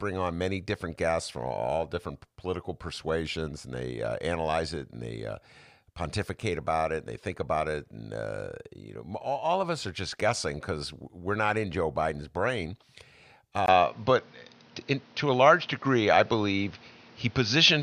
bring on many different guests from all different political persuasions, and they uh, analyze it and they uh, pontificate about it and they think about it. And, uh, you know, all, all, of us are just guessing because we're not in Joe Biden's brain. Uh, but in, to a large degree, I believe he positioned